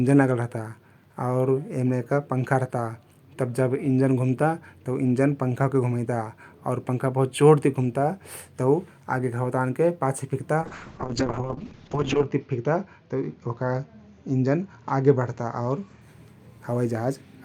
इन्जन लागल रहता आउर यमने यहका पंखा रहता । तब जब इन्जन घुम्ता इन्जन पंखा ओहके घुमैता आउर पंखा बहुत जोरित घुम्ता तउ आगेक हवा तान्के पाछे फिक्ता आउ जब हवा बहुत जोरति फिक्ता तउ ओहका इन्जन आगे बढ्ता आउर हवाई जहाज